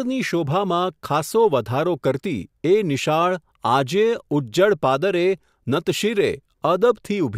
શોભામાં, ખાસો વધારો કરતી, એ નિશાળ, આજેય, ઉજ્જડ પાદરે, નતશિરે, અદબથી,